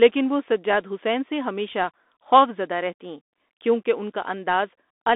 لیکن وہ سجاد حسین سے ہمیشہ خوف زدہ رہتیں کیونکہ ان کا انداز